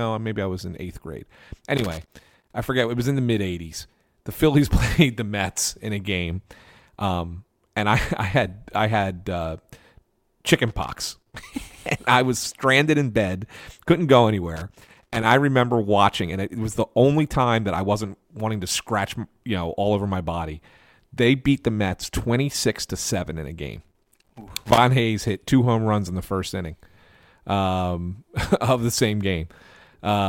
maybe I was in eighth grade. Anyway, I forget. It was in the mid '80s. The Phillies played the Mets in a game, um, and I, I had I had uh, chicken pox and I was stranded in bed, couldn't go anywhere. And I remember watching, and it was the only time that I wasn't wanting to scratch, you know, all over my body. They beat the Mets twenty six to seven in a game. Oof. Von Hayes hit two home runs in the first inning um, of the same game.